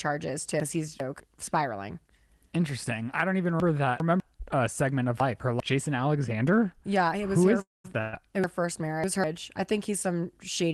charges too, because he's spiraling. Interesting. I don't even remember that uh, segment of her life. Jason Alexander? Yeah, it was Who her, is that? It was her first marriage. I think he's some shady